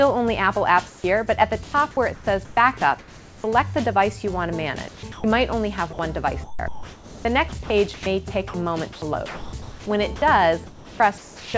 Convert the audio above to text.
only Apple apps here, but at the top where it says Backups, select the device you want to manage. might only have one device there. The next page may take a moment to load. When it does, press